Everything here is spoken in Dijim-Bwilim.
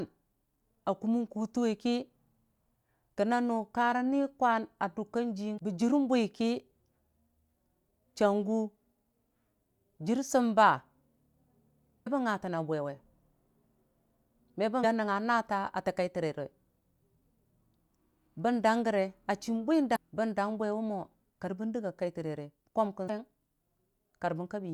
a kʊmən kumən kutəwe ki kə nanʊ ka rə nii kwan a dʊka jəying bə jərbwi ki chəngʊ jər sənba bən nga tənna bwe we, me bən a nəngnga naate a tə kai tərere bən dəkgogəre a chibwi bəndək bwewe mə kar bən dəga kai təree komkən sʊweng.